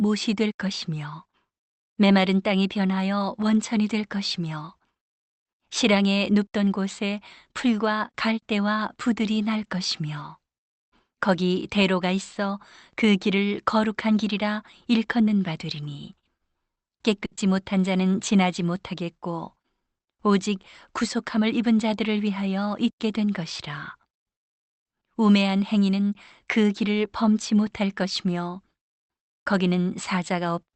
못이 될 것이며 메마른 땅이 변하여 원천이 될 것이며 시랑에 눕던 곳에 풀과 갈대와 부들이 날 것이며 거기 대로가 있어 그 길을 거룩한 길이라 일컫는 바되리니 깨끗지 못한 자는 지나지 못하겠고 오직 구속함을 입은 자들을 위하여 있게 된 것이라. 우매한 행위는 그 길을 범치 못할 것이며 거기는 사자가